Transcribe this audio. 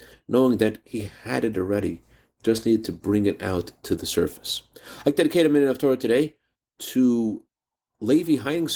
knowing that he had it already, just needed to bring it out to the surface. I dedicate a minute of Torah today to Levi Heinsfeld